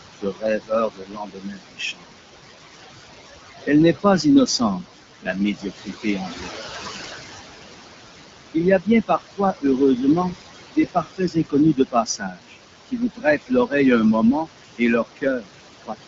de rêveurs de lendemain qui chantent? Elle n'est pas innocente, la médiocrité ambiante. Il y a bien parfois, heureusement, des parfaits inconnus de passage, qui vous prêtent l'oreille un moment et leur cœur, pas trop